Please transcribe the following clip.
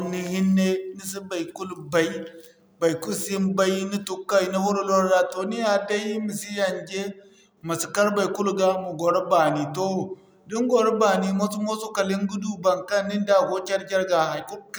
ni si baykulu bay, baikulu sin bay, ni tun kay ni furo loro ra toh niŋ yaa day ma si yaŋje masi kar baykulu ga ma gwaro baani. Toh din gwaro baani moso-moso kala ni ga du baŋkaŋ nin da go care jarga haikulu